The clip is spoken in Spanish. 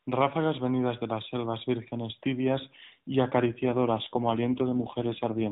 ráfagas venidas de las selvas vírgenes, tibias y acariciadoras como aliento de mujeres